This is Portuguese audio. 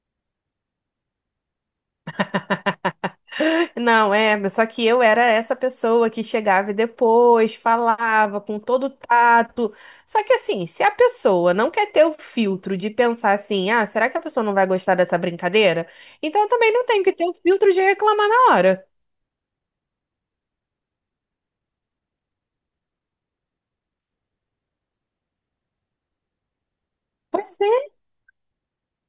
Não, é, mas só que eu era essa pessoa que chegava e depois, falava com todo tato. Só que assim, se a pessoa não quer ter o filtro de pensar assim, ah, será que a pessoa não vai gostar dessa brincadeira? Então eu também não tenho que ter o filtro de reclamar na hora. Pois é.